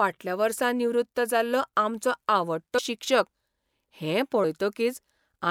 फाटल्या वर्सा निवृत्त जाल्लो आमचो आवडटो शिक्षक हें पळयतकीच